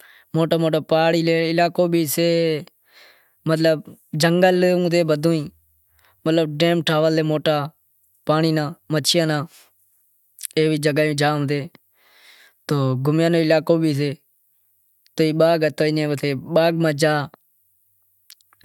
مطلب جنگل بدہو ڈیم ٹھاول سیں، تو ئے باغ ہتا باغ میں جا